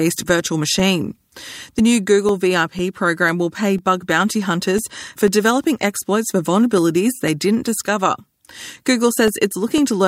based virtual machine. The new Google VRP program will pay bug bounty hunters for developing exploits for vulnerabilities they didn't discover. Google says it's looking to learn